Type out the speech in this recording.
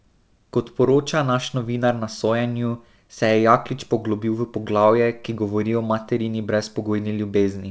Kot poroča naš novinar na sojenju, se je Jaklič poglobil v poglavje, ki govori o materini brezpogojni ljubezni.